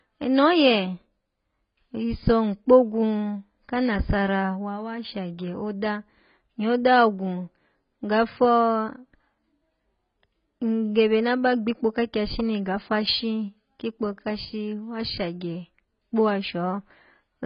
eno oye, nyyiso, nkpogwu kanasara wawa shagye oda nyyoda ha gwu, ngga fo-nggebe aba gbikpo kakyashi ni ga fashi kikpo kasha wa shagye kpuwa sho